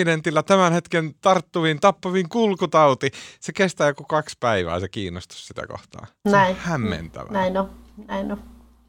tämän hetken tarttuviin tappaviin kulkutauti. Se kestää joku kaksi päivää se kiinnostus sitä kohtaa. Se Näin. on hämmentävää. Näin on näin on,